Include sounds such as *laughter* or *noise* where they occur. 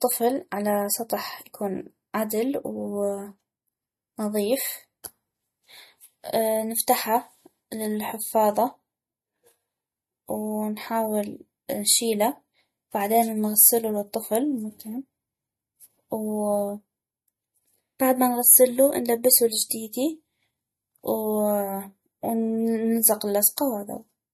الطفل على سطح يكون عدل ونظيف نفتحا للحفاظة ونحاول نشيلا وبعدين نغسلو للطفل *noise* وبعد ما نغلسو نلبسو الجديدي ونلزق *hesitation* اللزقة وهذا هو